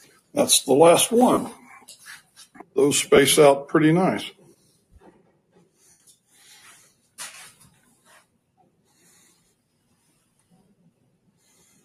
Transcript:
That's the last one. Those space out pretty nice.